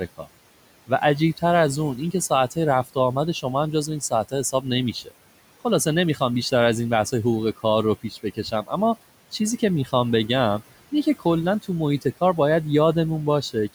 کار و عجیبتر از اون اینکه ساعتهای رفت آمد شما هم جزو این ساعتها حساب نمیشه خلاصه نمیخوام بیشتر از این بحث حقوق کار رو پیش بکشم اما چیزی که میخوام بگم اینه که کلا تو محیط کار باید یادمون باشه که